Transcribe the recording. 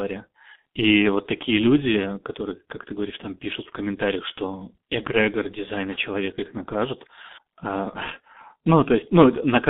говоря. И вот такие люди, которые, как ты говоришь, там пишут в комментариях, что эгрегор дизайна человека их накажет, ну, то есть, ну, накажет